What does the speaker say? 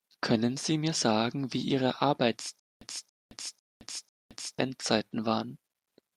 Können Sie mir sagen, wie Ihre Arbeitszeiten Endzeiten waren?